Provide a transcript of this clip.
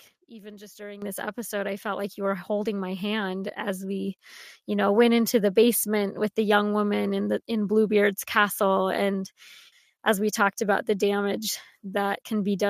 even just during this episode, I felt like you were holding my hand as we, you know, went into the basement with the young woman in the in Bluebeard's castle and as we talked about the damage that can be done